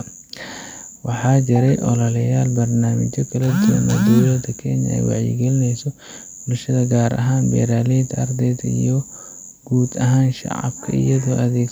waxaa jire ololeyal barnamijo kala duwan madhaxdoyada kenya ee wacya galineyso bulshaada gar ahan beera leydu iyo gud ahan shacabka iyaga oo